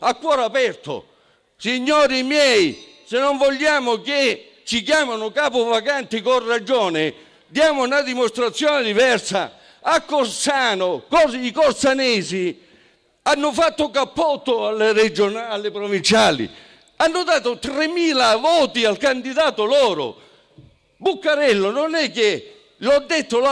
a cuore aperto. Signori miei, se non vogliamo che ci chiamano capo vacanti con ragione, diamo una dimostrazione diversa. A Corsano i corsanesi hanno fatto cappotto alle, regionali, alle provinciali, hanno dato 3.000 voti al candidato loro. Buccarello non è che L'ho detto